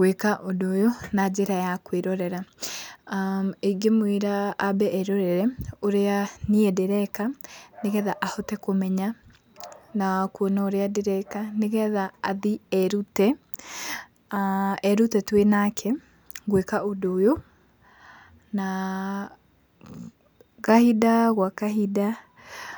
gwĩka ũndũ ũyũ na njĩra ya kwĩrorera, ingĩmwĩra ambe erorere, ũrĩa niĩ ndĩreka, nĩgetha ahote kũmenya na kuona ũrĩa ndĩreka, nĩgetha athiĩ erute, erute twĩ nake gwĩka ũndũ ũyũ, na kahinda gwa kahinda